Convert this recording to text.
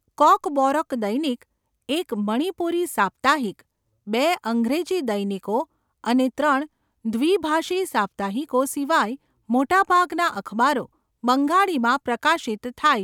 કોકબોરોક દૈનિક, એક મણિપુરી સાપ્તાહિક, બે અંગ્રેજી દૈનિકો અને ત્રણ દ્વિભાષી સાપ્તાહિકો સિવાય મોટાભાગના અખબારો બંગાળીમાં પ્રકાશિત થાય